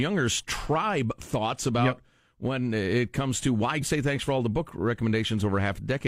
Junger's tribe thoughts about. Yep. When it comes to why say thanks for all the book recommendations over half a decade.